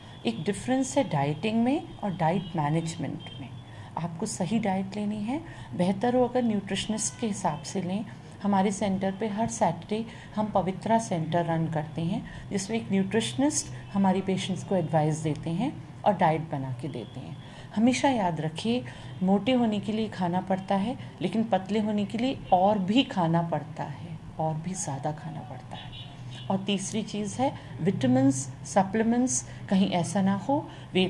एक डिफरेंस है डाइटिंग में और डाइट मैनेजमेंट में आपको सही डाइट लेनी है बेहतर हो अगर न्यूट्रिशनिस्ट के हिसाब से लें हमारे सेंटर पे हर सैटरडे हम पवित्रा सेंटर रन करते हैं जिसमें एक न्यूट्रिशनिस्ट हमारी पेशेंट्स को एडवाइस देते हैं और डाइट बना के देते हैं हमेशा याद रखिए मोटे होने के लिए खाना पड़ता है लेकिन पतले होने के लिए और भी खाना पड़ता है और भी ज़्यादा खाना पड़ता है और तीसरी चीज़ है विटामिनस सप्लीमेंट्स कहीं ऐसा ना हो वेट